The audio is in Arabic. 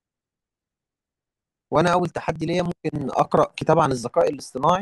وانا اول تحدي ليا ممكن اقرا كتاب عن الذكاء الاصطناعي